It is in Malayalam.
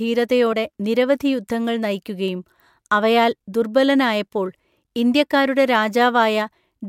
ധീരതയോടെ നിരവധി യുദ്ധങ്ങൾ നയിക്കുകയും അവയാൽ ദുർബലനായപ്പോൾ, ഇന്ത്യക്കാരുടെ രാജാവായ